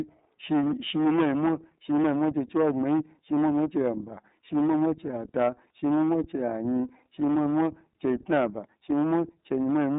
shiynmwache